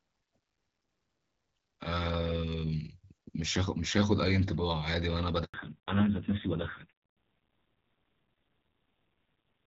آم، مش هاخد مش هاخد أي انطباع عادي وأنا بدخن أنا ذات نفسي بدخن